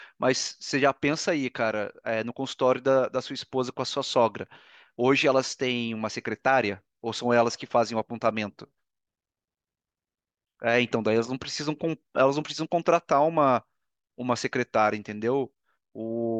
Mas você já pensa aí, cara, é, no consultório da, da sua esposa com a sua sogra. Hoje elas têm uma secretária ou são elas que fazem o apontamento? É, então daí elas não precisam con- elas não precisam contratar uma uma secretária, entendeu?